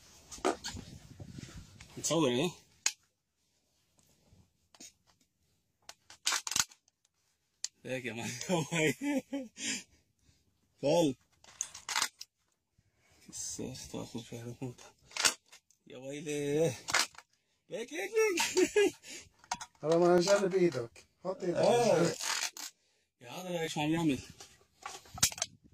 نصور ايه ليك يا معلم كلب السيف تاخد فيها ريموت يا ويلي هيك هيك هيك طب ما نجرب ايدك حط ايدك آه. يا قادر ايش عم يعمل